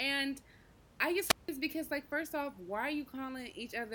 And I just this because, like, first off, why are you calling each other